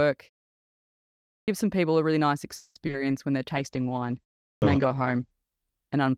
work, give some people a really nice experience when they're tasting wine, and oh. then go home and